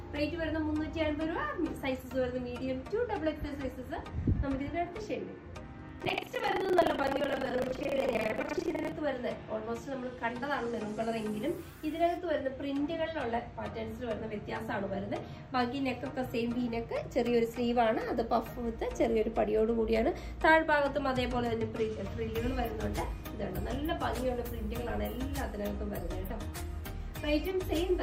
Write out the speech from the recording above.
rate വരുന്ന മുന്നൂറ്റി അൻപത് രൂപ സൈസസ് വരുന്ന medium to double X sizes നമുക്കിതിനടുത്ത് ഷെയ്ഡ് നെക്സ്റ്റ് വരുന്നത് നല്ല ഭംഗിയുള്ള മെറൂൺ ഷെയ്ഡ് തന്നെയാണ് പക്ഷെ ഇതിനകത്ത് വരുന്നത് ഓൾമോസ്റ്റ് നമ്മൾ കണ്ടതാണ് മെറൂൺ കളർ എങ്കിലും ഇതിനകത്ത് വരുന്ന പ്രിന്റുകളിലുള്ള പാറ്റേൺസിൽ വരുന്ന വ്യത്യാസമാണ് വരുന്നത് ബാക്കി നെക്കൊക്കെ സെയിം വി നെക്ക് ചെറിയൊരു സ്ലീവാണ് അത് പഫ് വിത്ത് ചെറിയൊരു പടിയോട് കൂടിയാണ് താഴ്ഭാഗത്തും അതേപോലെ തന്നെ പ്രില്ലുകൾ വരുന്നുണ്ട് ഇതുണ്ട് നല്ല ഭംഗിയുള്ള പ്രിന്റുകളാണ് എല്ലാത്തിനകത്തും വരുന്നത് കേട്ടോ ഐറ്റം സെയിം